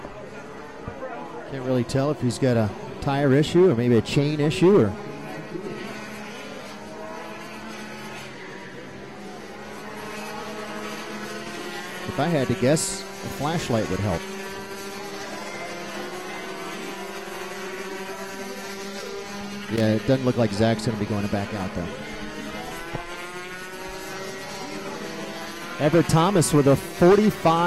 Can't really tell if he's got a tire issue or maybe a chain issue or If I had to guess, a flashlight would help. Yeah, it doesn't look like Zach's going to be going back out, though. Everett Thomas with a